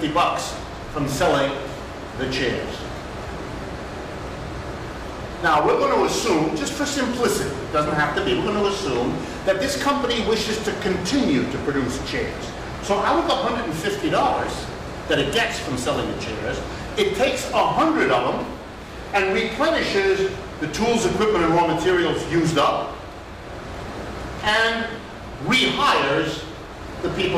bucks from selling the chairs. Now, we're going to assume, just for simplicity, it doesn't have to be, we're going to assume that this company wishes to continue to produce chairs. So out of the $150 that it gets from selling the chairs, it takes 100 of them and replenishes the tools, equipment, and raw materials used up and rehires the people